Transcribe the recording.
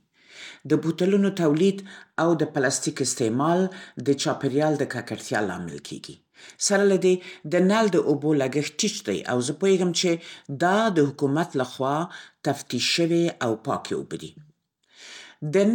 د بوتلونو تولید او د پلاستیک استعمال د چاپیریال د ککړتیا لامل کېږي. سره له دې، د نل د اوبو لګښت ټیټ دی او زه پوهیږم چې دا د حکومت لخوا تفتیش شوې او پاکې دي. د